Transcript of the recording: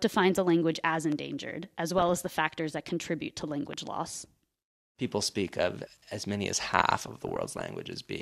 defines a language as endangered, as well as the factors that contribute to language loss. People speak of as many as half of the world's languages being